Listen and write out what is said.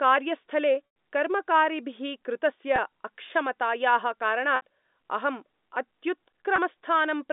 कार्यस्थले कर्मकारिभिः कृतस्य अक्षमतायाः कारणात् अहं अत्युत्क्रमस्थानं